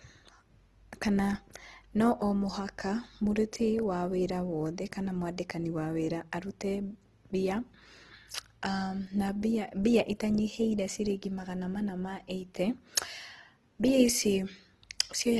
kana no o mũhaka mũruti wa wĩra wothe kana mwandĩkani arute mbia aah na mbia mbia itanyihĩire ciringi magana mana ma eighty, mbia ici